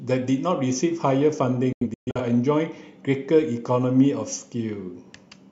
that did not receive higher funding they are enjoying greater economy of scale